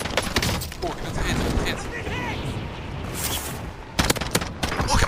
Oh, ik ben hit, ik hit. Oh, ik heb